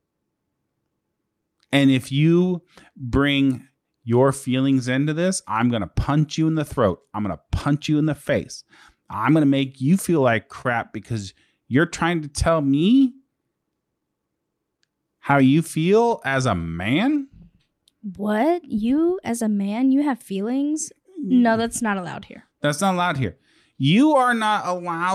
And if you bring your feelings into this, I'm going to punch you in the throat. I'm going to punch you in the face. I'm going to make you feel like crap because you're trying to tell me how you feel as a man? What? You as a man, you have feelings? No, that's not allowed here. That's not allowed here. You are not allowed